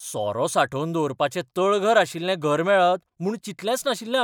सोरो सांठोवन दवरपाचें तळघर आशिल्लें घर मेळत म्हूण चिंतलेंच नाशिल्लें